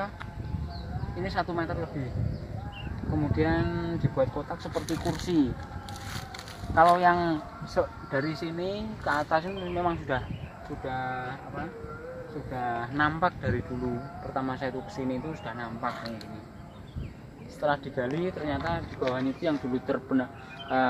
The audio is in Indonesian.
ini satu meter lebih kemudian dibuat kotak seperti kursi kalau yang dari sini ke atas ini memang sudah sudah apa sudah nampak dari dulu pertama saya itu kesini itu sudah nampak kayak gini setelah digali ternyata di bawah itu yang dulu terbenak uh,